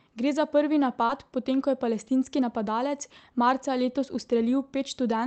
Gre za prvi napad potem ko je palestinski napadalec marca letos ustrelil pet študentov